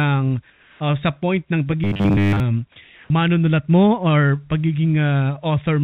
ng uh, sa point ng pagiging uh, manunulat mo or pagiging uh, author